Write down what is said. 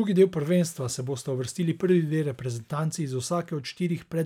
del prvenstva se bosta uvrstili prvi dve reprezentanci iz vsake od štirih